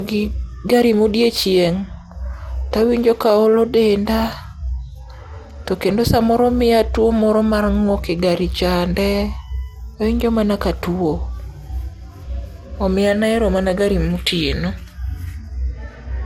gi gari ma odiochieng to awinjo ka olo denda to kendo samoro miya tuo moro mar ng'ok e gari change. Awinjo mana ka atuo. Omiyo an ahero mana gari motieno.